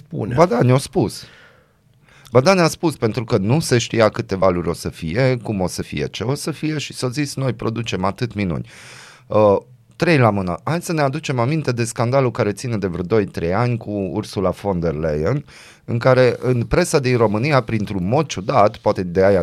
spune. Ba da, ne-a spus. Ba da, ne-a spus, pentru că nu se știa câte valuri o să fie, cum o să fie, ce o să fie și s-a zis, noi producem atât minuni. Uh, trei la mână. Hai să ne aducem aminte de scandalul care ține de vreo 2-3 ani cu Ursula von der Leyen, în care în presa din România, printr-un mod ciudat, poate de aia